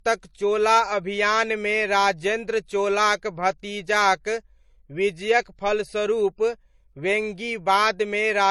चोला अभियानमे राजेन्द्र चोलाक भतीजाक विजयक फलस्वरूप वेङ्गी बादमे